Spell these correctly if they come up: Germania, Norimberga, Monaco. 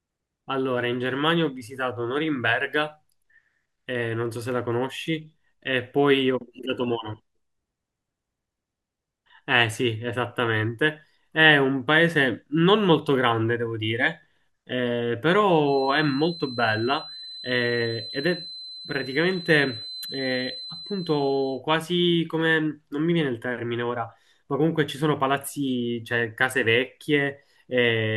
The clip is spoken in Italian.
Allora, in Germania ho visitato Norimberga, eh, non so se la conosci, e poi ho visitato Monaco. Eh sì, esattamente. È un paese non molto grande, devo dire, eh, però è molto bella eh, ed è praticamente eh, appunto quasi come, non mi viene il termine ora, ma comunque ci sono palazzi, cioè case vecchie, eh,